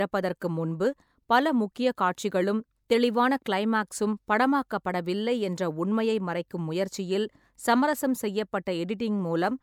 இறப்பதற்கு முன்பு பல முக்கிய காட்சிகளும் தெளிவான க்ளைமாக்ஸும் படமாக்கப்படவில்லை என்ற உண்மையை மறைக்கும் முயற்சியில் சமரசம் செய்யப்பட்ட எடிட்டிங் மூலம்